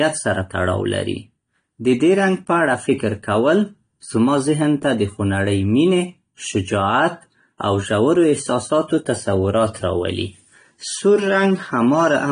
سره تړاو لري. د دې رنګ په اړه فکر کول، زما ذهن ته د خونړۍ مینې، شجاعت او ژورو احساساتو تصورات راولي. سور رنګ همارنګه -